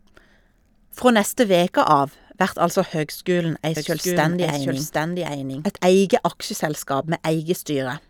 Frå neste veke av vert altså høgskulen ei sjølvstendig eining, eit eige aksjeselskap med eige styre.